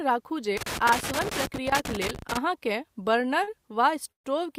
राखू जे आसवन प्रक्रियाक लेल अहाँकेँ बर्नर वा स्टोव